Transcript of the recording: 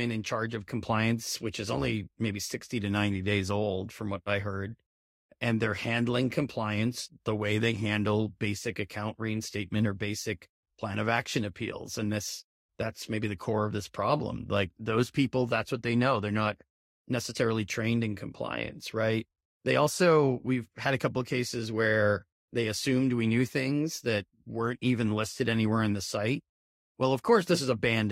in charge of compliance, which is only maybe 60 to 90 days old, from what I heard. And they're handling compliance the way they handle basic account reinstatement or basic plan of action appeals. And this, that's maybe the core of this problem. Like those people, that's what they know. They're not necessarily trained in compliance, right? They also, we've had a couple of cases where they assumed we knew things that weren't even listed anywhere in the site well, of course, this is a banned